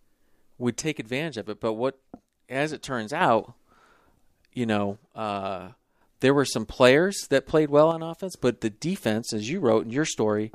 would take advantage of it, but what as it turns out, you know, uh, there were some players that played well on offense, but the defense, as you wrote in your story,